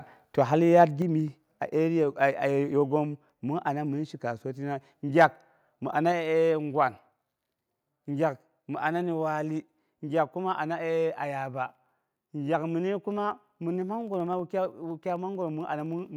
to har yaar gimyes a area a yegoom mi ana min shi kasuwa shina, gyak mi ani a gwan, gyak, gyak ni walli gyank, gyak mi ani ayaba, gyak minu kuma mi nimsin gula wukyai mangoro, min anna min